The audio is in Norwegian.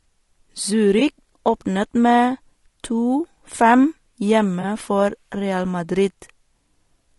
Zürich åpnet med 2 -5 hjemme for Real Madrid.